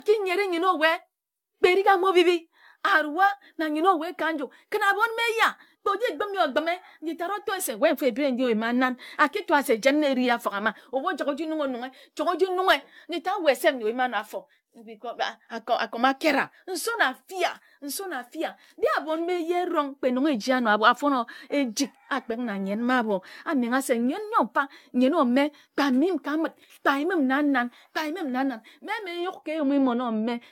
ki nyere nnyen owe ke erik abho bhibhi a rua na nnyen owe ka nju-kən abhon mma eye a oji gbəme ogbəme nji tat o to ye se we nfa epiri erik nji o yima nan a ki to a se jen na e ri afoghe ama. Ebhu o jak oji nughe chong oji nunghe o nunghe. N ji tat we sef nyo o yim an afo akom a ket wa nson a fii a. Dee abhon mma eye erong kpe nong eji ano abho a fon ejik a kpek na anyen abho. A mengha se nnyen ome a mi m ka amət kpe a yim m nan nan kpe a yim m nan nan dee nayuk ka eyumi nnyen ome.